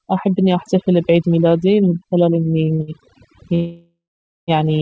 احب اني احتفل بعيد ميلادي من خلال اني يعني